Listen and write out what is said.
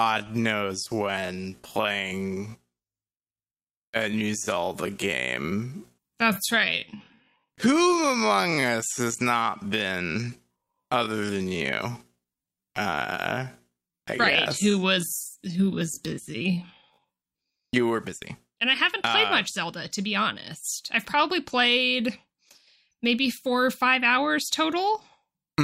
God knows when playing a new Zelda game. That's right. Who among us has not been, other than you? Uh, I right. Guess. Who was who was busy? You were busy. And I haven't played uh, much Zelda, to be honest. I've probably played maybe four or five hours total